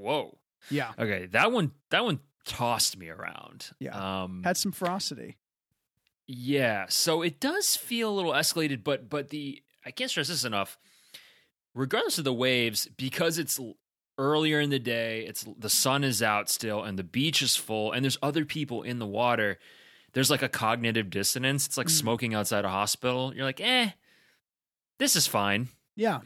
"Whoa, yeah, okay." That one, that one tossed me around. Yeah, um, had some ferocity. Yeah, so it does feel a little escalated, but but the I can't stress this enough. Regardless of the waves, because it's earlier in the day, it's the sun is out still and the beach is full and there's other people in the water. There's like a cognitive dissonance. It's like mm. smoking outside a hospital. You're like, "Eh, this is fine." Yeah.